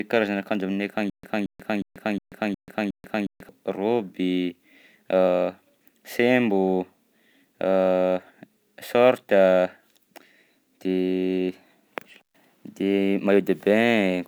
karazana akanjo aminay akany raoby, sembo, sôrta, de de maillot de bain,